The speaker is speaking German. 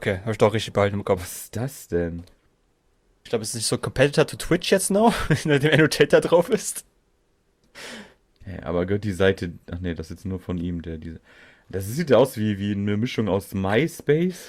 Okay, habe ich doch richtig behalten im Kopf. Was ist das denn? Ich glaube, es ist nicht so ein Competitor zu Twitch jetzt noch, nachdem Annotator drauf ist. Hey, aber gehört die Seite. Ach nee, das ist jetzt nur von ihm, der diese. Das sieht aus wie, wie eine Mischung aus MySpace,